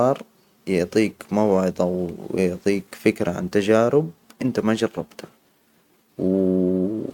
يعطيك موعد أو يعطيك فكرة عن تجارب أنت ما جربتها